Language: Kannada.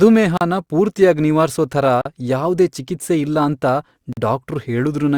ಮಧುಮೇಹನ ಪೂರ್ತಿಯಾಗ್ ನಿವಾರ್ಸೋ ಥರ ಯಾವ್ದೇ ಚಿಕಿತ್ಸೆ ಇಲ್ಲ ಅಂತ ಡಾಕ್ಟ್ರು ಹೇಳುದ್ರು